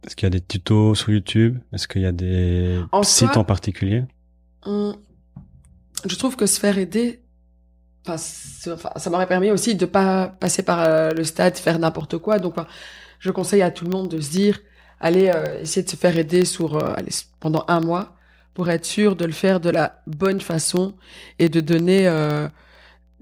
Est-ce qu'il y a des tutos sur YouTube Est-ce qu'il y a des sites en particulier hmm, Je trouve que se faire aider, enfin, ça m'aurait permis aussi de pas passer par euh, le stade, faire n'importe quoi. Donc, je conseille à tout le monde de se dire, allez, euh, essayer de se faire aider sur, euh, pendant un mois pour être sûr de le faire de la bonne façon et de donner